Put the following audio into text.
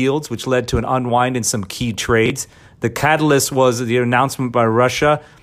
yields, which led to an unwind in some key trades. The catalyst was the announcement by Russia